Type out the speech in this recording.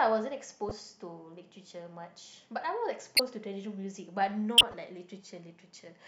I wasn't exposed to literature much but I was exposed to traditional music but not like Literature Literature